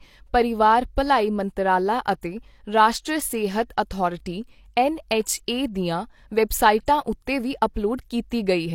ਪਰਿਵਾਰ ਭਲਾਈ ਮੰਤਰਾਲਾ ਅਤੇ ਰਾਸ਼ਟਰੀ ਸਿਹਤ ਅਥਾਰਟੀ ਐੱਨ ਐੱਚ ਏ ਦੀਆਂ ਵੈਬਸਾਈਟਾਂ ਉੱਤੇ ਵੀ ਅਪਲੋਡ ਕੀਤੀ ਗਈ